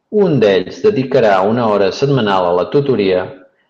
Un d'ells dedicarà una hora setmanal a la tutoria